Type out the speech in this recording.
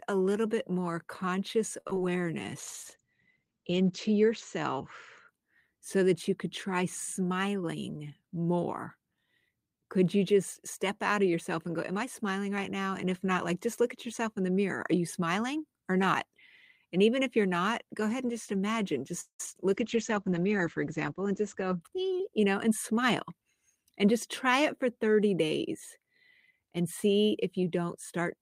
a little bit more conscious awareness into yourself so that you could try smiling more? Could you just step out of yourself and go, Am I smiling right now? And if not, like just look at yourself in the mirror. Are you smiling or not? And even if you're not, go ahead and just imagine, just look at yourself in the mirror, for example, and just go, eh, you know, and smile and just try it for 30 days and see if you don't start